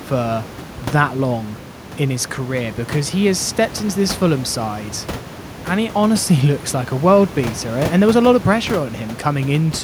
for that long in his career because he has stepped into this Fulham side and it honestly looks like a world beater. And there was a lot of pressure on him coming into